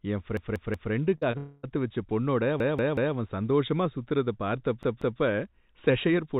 என் ஃப்ரெண்டுக்காக பார்த்து வச்ச பொண்ணோட அவன் சந்தோஷமா சுத்துறத பார்த்தப்ப செஷயர் பூன